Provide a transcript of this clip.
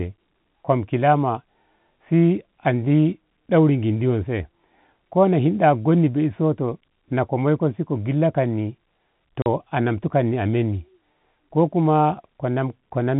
kom kilama si andi daurin gindi wonse ko na hinda gonni beik soto na ko moiko si ko gilla kanni toh a namti kanni a menni ko kuma ko